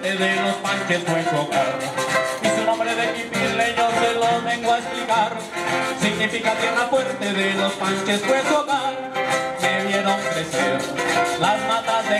de los panches fue hogar. Y su nombre de Quipile yo se los vengo a explicar. Significa tierra fuerte de los panches fue que vieron crecer las matas de